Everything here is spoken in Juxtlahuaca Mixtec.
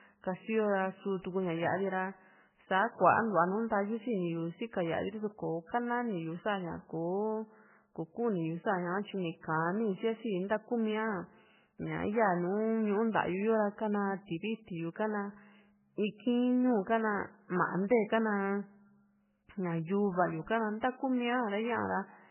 kasiyo ra sutuku a yavi ra sa kuantua nu ntayu sini yu sika yavi riso kò´o kanani yu sa´ña kò´o kokuniyu sa´a ñaka tyi ni kaami síasi ntakuu mia ña íya nùù ñuu ntayuyo ra ka´na tiviti yu ka´na iki´n íñu ka´na mante ka´na ña yuva yu ntakumíaa ra yaa ra